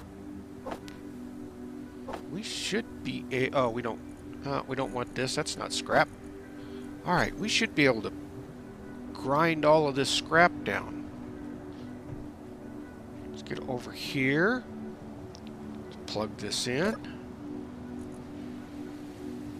We should be a, oh, we don't, uh, we don't want this, that's not scrap. Alright, we should be able to grind all of this scrap down. Let's get over here, plug this in.